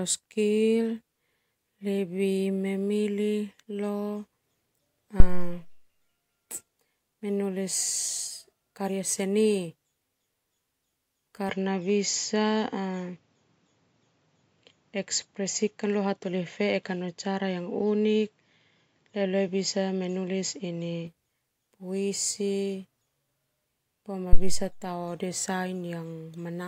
skill lebih memilih leo menulis karya seni karna bisa ekspresikan leo hataholi feek no cara yang unik leo bisa menulis puisi no bisa tao desain yang